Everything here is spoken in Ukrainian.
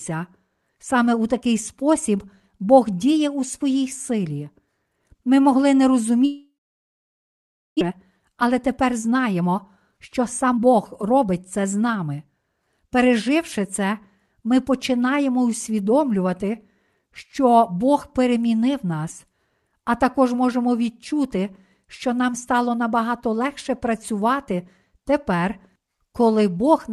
Саме у такий спосіб Бог діє у своїй силі. Ми могли не розуміти але тепер знаємо, що сам Бог робить це з нами. Переживши це, ми починаємо усвідомлювати, що Бог перемінив нас, а також можемо відчути, що нам стало набагато легше працювати тепер коли Бог